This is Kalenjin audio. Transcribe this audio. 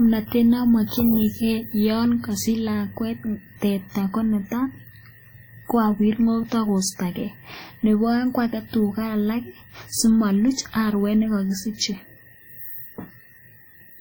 Ng'omnotet nomokyinike Yoon kosich lakwet teta konetaa ko obir ng'okto kostoke Nebo oeng ko aket tukaa alak simoluj arwet nekikisiche.